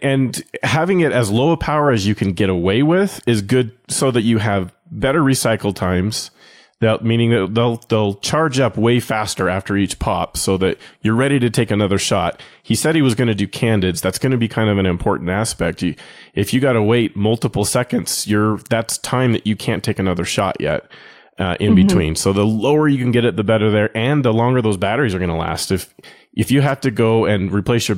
and having it as low a power as you can get away with is good so that you have better recycle times that meaning that they'll they'll charge up way faster after each pop, so that you're ready to take another shot. He said he was going to do candids. That's going to be kind of an important aspect. You, if you got to wait multiple seconds, you're that's time that you can't take another shot yet. Uh, in mm-hmm. between, so the lower you can get it, the better there, and the longer those batteries are going to last. If if you have to go and replace your